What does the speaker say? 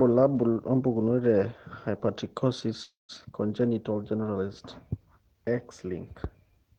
ibulabul wompukunot e Hypertrichosis congenital generalized X linked?